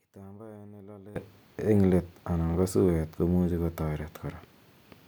Kitambae ne lale eng let anan ko suet komuchi kotaret kora